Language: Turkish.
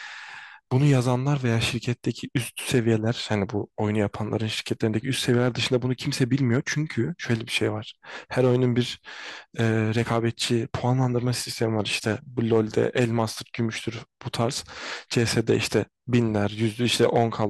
bunu yazanlar veya şirketteki üst seviyeler, hani bu oyunu yapanların şirketlerindeki üst seviyeler dışında bunu kimse bilmiyor. Çünkü şöyle bir şey var. Her oyunun bir e, rekabetçi puanlandırma sistemi var. İşte bu LoL'de elmastır, gümüştür bu tarz. CS'de işte binler, yüzlü işte on klar